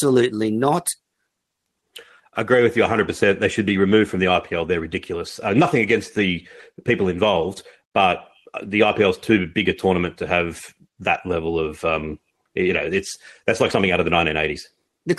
Absolutely not. I agree with you 100%. They should be removed from the IPL. They're ridiculous. Uh, nothing against the people involved, but uh, the IPL is too big a tournament to have that level of, um, you know, it's that's like something out of the 1980s the